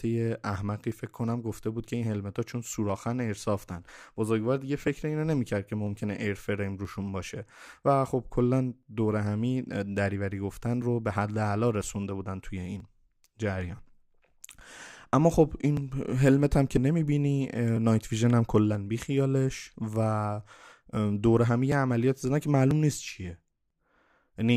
یه احمقی فکر کنم گفته بود که این هلمت ها چون سوراخن ایرسافتن بزرگوار دیگه فکر اینو نمیکرد که ممکنه ایر روشون باشه و خب کلا دور همی دریوری گفتن رو به حد علا رسونده بودن توی این جریان اما خب این هلمت هم که نمیبینی نایت ویژن هم کلا بیخیالش و دور همی عملیات زدن که معلوم نیست چیه یعنی